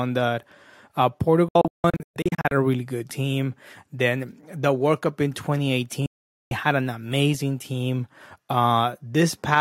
that uh, Portugal won, they had a really good team. Then the World Cup in 2018, had an amazing team. Uh, this past